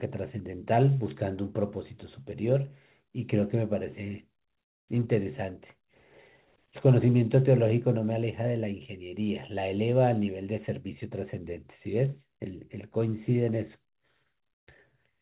trascendental, buscando un propósito superior. Y creo que me parece interesante. El conocimiento teológico no me aleja de la ingeniería, la eleva al nivel de servicio trascendente. ¿Sí ves? Él, él coincide en eso.